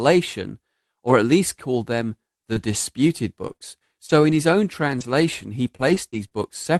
Revelation, or at least call them the disputed books. So in his own translation, he placed these books